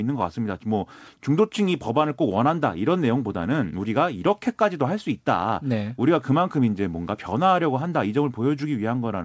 있는 것 같습니다. 뭐 중도층이 법안을 꼭 원한다 이런 내용보다는 우리가 이렇게까지도 할 수 있다. 네. 우리가 그만큼 이제 뭔가 변화하려고 한다 이 점을 보여주기 위한